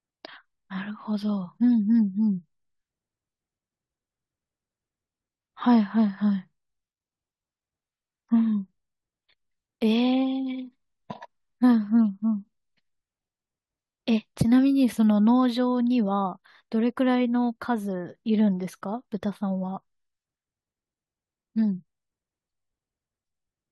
なるほど。うんうんうん。はいはいはい。うん。ええ、うんうんうん。え、ちなみにその農場にはどれくらいの数いるんですか豚さんは。うん。